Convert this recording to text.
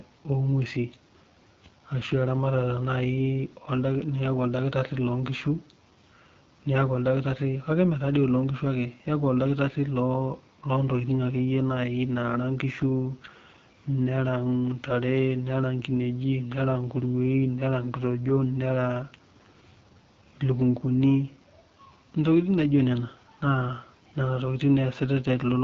ogwesin ashua eramatare naaji niyaku oldakitari loonkishu ,kake mee oloonkishu tadi ake iyaku naaji oldakitari loontoking naara nkishu, nera ntare, nera nkineji, nera nkurwein ,nera nkitejon ,nera lukunkuni, ntokiting naijo nenanaa nena tokiting eesita kulo